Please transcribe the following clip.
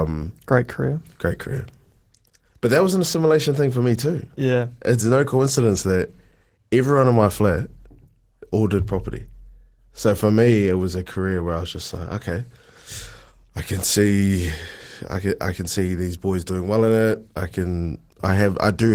um, great career. Great career. But that was an assimilation thing for me too. Yeah. It's no coincidence that everyone in my flat all did property. So for me, it was a career where I was just like, okay, I can see, I can, I can see these boys doing well in it. I can, I have, I do